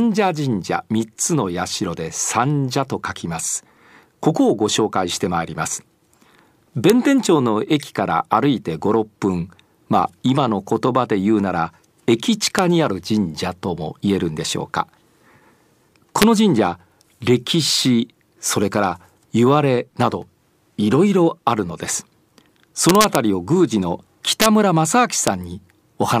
社神社3つの社で三社と書きますここをご紹介してまいります弁天町の駅から歩いて56分まあ今の言葉で言うなら駅地下にある神社とも言えるんでしょうかこの神社歴史それから言われなどいろいろあるのですそのあたりを宮司の北村正明さんにお